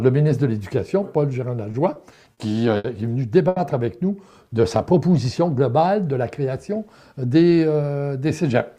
le ministre de l'Éducation, Paul gérard Lajoie, euh, qui, est venu débattre avec nous de sa proposition globale de la création des, euh,